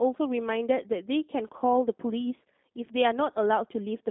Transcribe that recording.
also reminded that they can call the police if they are not allowed to leave the